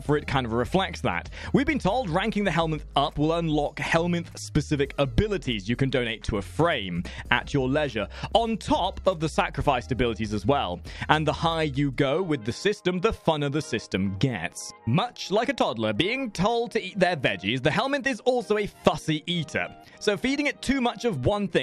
for it kind of reflects that. We've been told ranking the Helminth up will unlock helminth specific abilities you can donate to a frame at your leisure, on top of the sacrificed abilities as well. And the higher you go with the system, the funner the system gets. Much like a toddler being told to eat their veggies, the Helminth is also a fussy eater. So feeding it too much of one thing